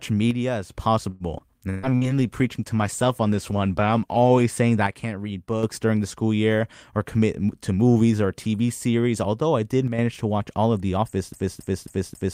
media as possible and I'm mainly preaching to myself on this one, but I'm always saying that I can't read books during the school year or commit to movies or TV series, although I did manage to watch all of The Office